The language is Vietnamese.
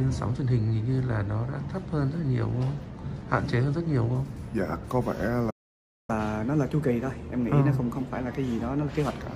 sóng truyền hình hình như là nó đã thấp hơn rất nhiều không hạn chế hơn rất nhiều không dạ có vẻ là nó là chu kỳ thôi em nghĩ ừ. nó không không phải là cái gì đó nó là kế hoạch cả